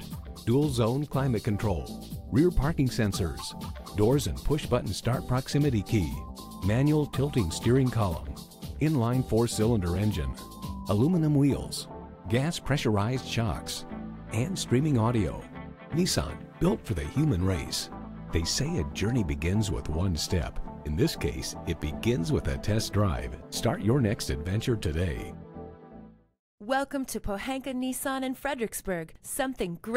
dual zone climate control, rear parking sensors, doors and push button start proximity key, manual tilting steering column, inline four cylinder engine, aluminum wheels, gas pressurized shocks, and streaming audio. Nissan, built for the human race. They say a journey begins with one step. In this case, it begins with a test drive. Start your next adventure today. Welcome to Pohanka Nissan in Fredericksburg. Something